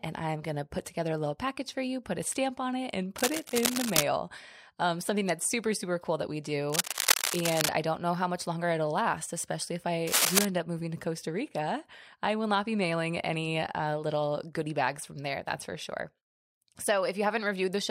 And I'm going to put together a little package for you, put a stamp on it, and put it in the mail. Um, something that's super, super cool that we do. And I don't know how much longer it'll last, especially if I do end up moving to Costa Rica. I will not be mailing any uh, little goodie bags from there, that's for sure. So if you haven't reviewed the